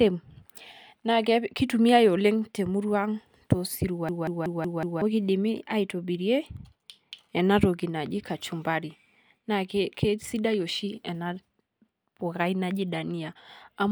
Naa keitumia oleng te murua ang' to siruaai keedimii aitobirie ena ntoki najii kachumbari naa kesidai oshi ena poorai najii dhania